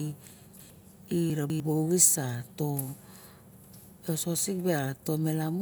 i bubu uxis a to me